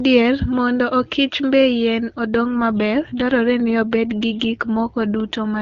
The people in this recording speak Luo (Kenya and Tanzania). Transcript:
adier, mondo okichmb yien odong maber, dwarore ni obed gi gik moko duto